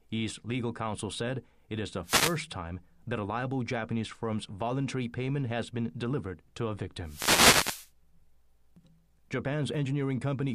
E's legal counsel said it is the first time that a liable Japanese firm's voluntary payment has been delivered to a victim. Japan's engineering company